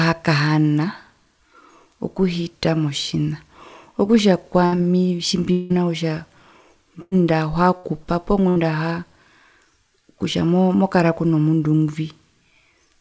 tuhakahana okuhita motjina okutja kwami tjimbimuna kutja ngunda auhakupaa poo haaa kutjamokara kuno mundu ngwi